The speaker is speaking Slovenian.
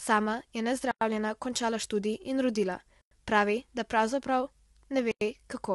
Sama je nezdravljena končala študij in rodila, pravi, da pravzaprav ne ve, kako.